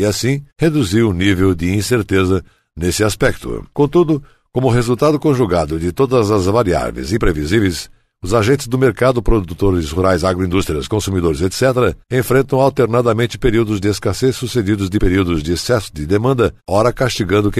assim reduziu o nível de incerteza nesse aspecto. Contudo, como resultado conjugado de todas as variáveis imprevisíveis, os agentes do mercado, produtores rurais, agroindústrias, consumidores, etc., enfrentam alternadamente períodos de escassez sucedidos de períodos de excesso de demanda, ora castigando quem